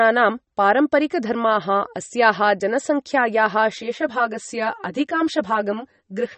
जनानां पारम्परिकधर्माः, अस्याः जनसङ्ख्यायाः शेषभागस्य अधिकांशभागं